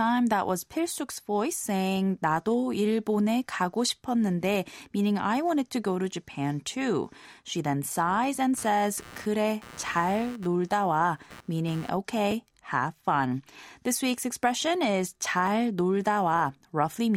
time, that was Pilsuk's voice saying 나도 일본에 가고 싶었는데 meaning I wanted to go to Japan too. She then sighs and says 그래 잘 놀다 와 meaning okay have fun. This week's expression is 잘 놀다 와 roughly